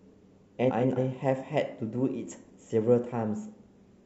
and I have had to do it several times